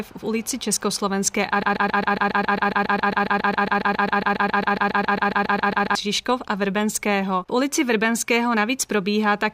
v ulici Československé armády. Žižkov a Vrbenského. V ulici Vrbenského navíc probíhá také